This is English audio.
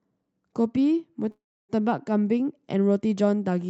kopi Murtabak Kambing and Roti John Daging